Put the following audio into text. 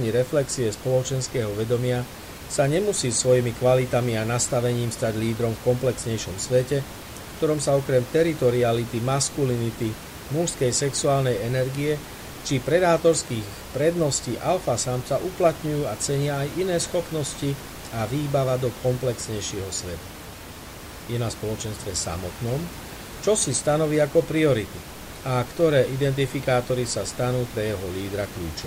reflexie spoločenského vedomia sa nemusí svojimi kvalitami a nastavením stať lídrom v komplexnejšom svete, v ktorom sa okrem teritoriality, maskulinity, mužskej sexuálnej energie či predátorských predností alfa samca uplatňujú a cenia aj iné schopnosti a výbava do komplexnejšieho sveta. Je na spoločenstve samotnom, čo si stanoví ako priority a ktoré identifikátory sa stanú pre jeho lídra kľúčové.